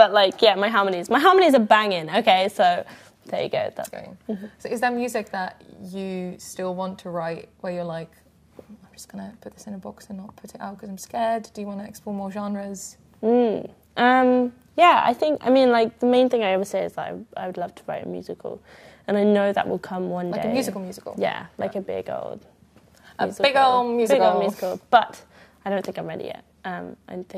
but like, yeah, my harmonies, my harmonies are banging. Okay, so there you go. That's going. so is there music that you still want to write where you're like, I'm just gonna put this in a box and not put it out because I'm scared? Do you want to explore more genres? Mm. Um, yeah, I think, I mean, like, the main thing I ever say is that I, I would love to write a musical. And I know that will come one like day. Like a musical musical? Yeah, like yeah. a big old A musical, big old musical. Big old musical. But I don't think I'm ready yet. Um, I